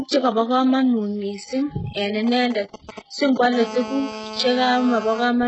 chekabo kamonut mising eng inendet si koalei tukuk che mabo komonut